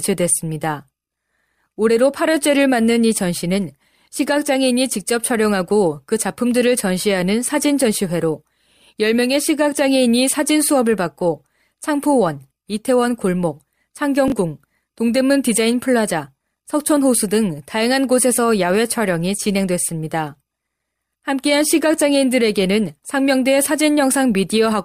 개최됐습니다. 올해로 8회째를 맞는 이 전시는 시각장애인이 직접 촬영하고 그 작품들을 전시하는 사진 전시회로 10명의 시각장애인이 사진 수업을 받고 창포원, 이태원 골목, 창경궁, 동대문 디자인 플라자, 석촌호수 등 다양한 곳에서 야외 촬영이 진행됐습니다. 함께한 시각장애인들에게는 상명대 사진영상 미디어